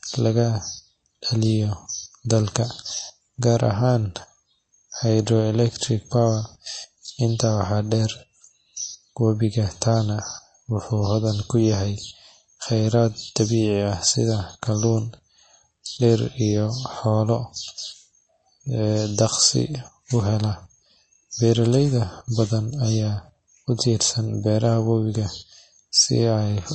laga dhaliyo dalka, gaar ahaan hydroelectric power. Intaa waxaa dheer, webiga Tana wuxuu hodan ku yahay kheyraad dabiici ah sida kalluun, dhir, iyo xoolo daaqsin u hela. Beeraley badan ayaa ku tiirsan biyaha webigan si ay